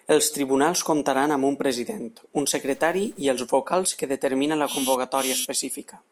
Els tribunals comptaran amb un president, un secretari i els vocals que determine la convocatòria específica.